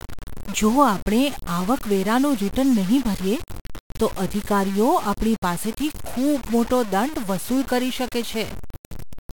જો આપણે આવકવેરાનું રીટર્ન નહીં ભરીએ, તો અધિકારીઓ આપણી પાસેથી ખૂબ મોટો દંડ વસૂલ કરી શકે છે.